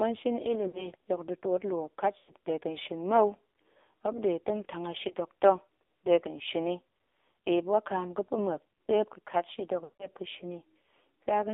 muen da̱ shin ilimi muop kat dega̱n shin mou, muop nɗe tong tang a shit hok ta̱ dega̱n shin yi, eep wakaam ga̱ pa̱ muop ɗe muop ga̱kat shit ho muop ga̱shin yi, tsa